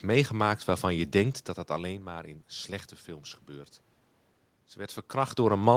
meegemaakt waarvan je denkt dat dat alleen maar in slechte films gebeurt. Ze werd verkracht door een man